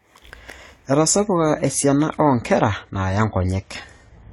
Etasapuka esiana oo nkera naaya nkonyek.